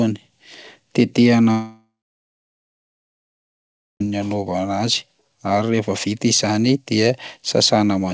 tetehana anaovana azy ary rehefa vita izany dia sasana